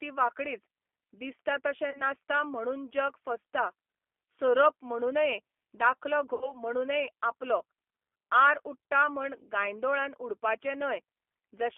ती वांकडीच, दिसता तशें नासता म्हणून जग फसता, सोरोप म्हणूनये दाखलो म्हणूनये आपलो, आर उडटा म्हण गांयदोळान उडपाचो न्हय, जशाक